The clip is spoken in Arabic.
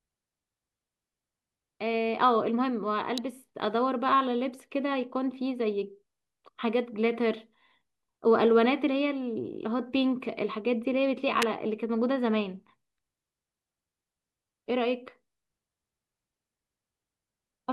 اه آه، المهم والبس ادور بقى على لبس كده يكون فيه زي حاجات جلاتر والوانات اللي هي الهوت بينك الحاجات دي اللي هي بتليق على اللي كانت موجودة زمان ايه رأيك